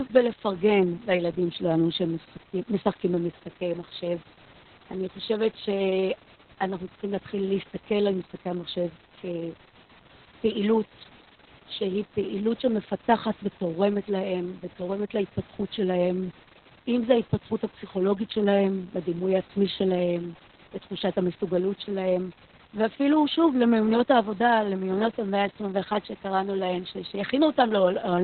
ולפרגן לילדים שלנו שמשחקים במשחקי מחשב. אני חושבת שאנחנו צריכים להתחיל להסתכל על משחקי המחשב כפעילות שהיא פעילות שמפתחת ותורמת להם ותורמת להתפתחות שלהם, אם זה ההתפתחות הפסיכולוגית שלהם, לדימוי העצמי שלהם, לתחושת המסוגלות שלהם, ואפילו שוב למיומנויות העבודה, למיומנויות המאה ה-21 שקראנו להם, ש- שיכינו אותם לעול,